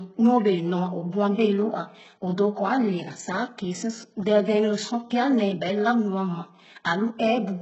nu o bee nora o bua bee wo'a. odoo kͻ alera sa kii si dédé sor pya nee ba alab nu ama ahi εεbu